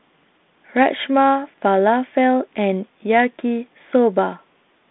Rajma Falafel and Yaki Soba